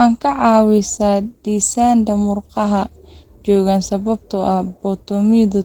ka caawisaa dhisidda murqaha xooggan sababtoo ah borotiinno